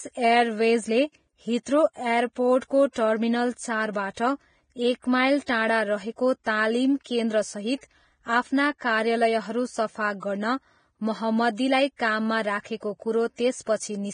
एयरवेजले Heathrow एयरपोर्टको terminal चारबाट एक माइल टाढा रहेको तालिम केन्द्रसहित आफ्ना कार्यालयहरू सफा गर्न मोहम्मदीलाई काममा राखेको कुरो त्यसपछि